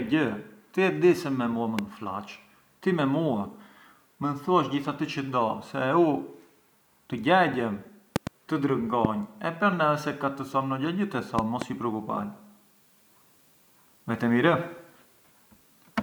gjë? Ti e di se me mua mënd flaç, ti me mua mënd thuash gjithë atë çë do, se u të gjegjem, të drëngonj e pran na ë se ka të thom ndo gjagjë te thom mos ju preokupar, vete mirë?